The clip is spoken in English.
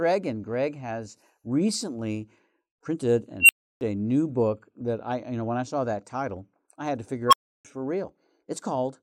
and Greg has recently printed and a new book that I, you know, when I saw that title, I had to figure for real. It's called